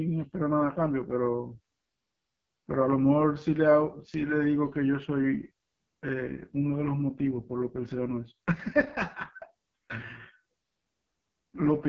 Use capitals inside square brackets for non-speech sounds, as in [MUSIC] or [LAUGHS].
sin esperar nada a cambio, pero Pero a lo mejor sí le, hago- sí le digo que yo soy eh, uno de los motivos por lo que él se ganó eso. [LAUGHS] Lo